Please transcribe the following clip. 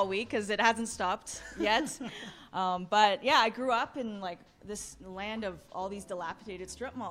week because it hasn't stopped yet. um, but yeah, I grew up in like this land of all these dilapidated strip